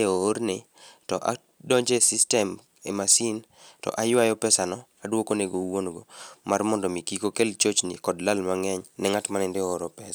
oorne to adonjo e system e masin to ayuayo pesano aduoko ne wuon go mar mondo mi kik okel chochni gi lala mang'eny ne ng'at manende ooro pesa.